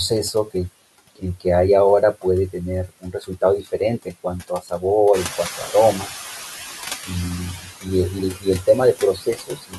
proceso que, que, que hay ahora puede tener un resultado diferente en cuanto a sabor, en cuanto a aroma. Y, y- y- y el tema de procesos